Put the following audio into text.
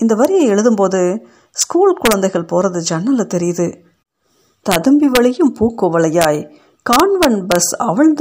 இந்த வரியை எழுதும்போது ஸ்கூல் குழந்தைகள் போகிறது ஜன்னலில் தெரியுது ததும்பி வழியும் பூக்குவளையாய் கான்வன் பஸ் அவழ்ந்து